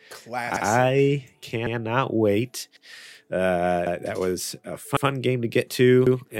Classic. I cannot wait. Uh, that was a fun game to get to,